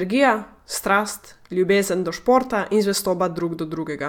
Energija, strast, ljubezen do športa in zvestoba drug do drugega.